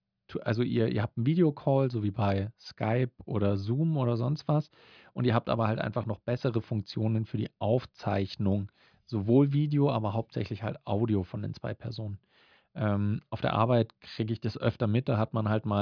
also ihr, ihr habt einen Videocall, so wie bei Skype oder Zoom oder sonst was. Und ihr habt aber halt einfach noch bessere Funktionen für die Aufzeichnung. Sowohl Video, aber hauptsächlich halt Audio von den zwei Personen. Ähm, auf der Arbeit kriege ich das öfter mit, da hat man halt mal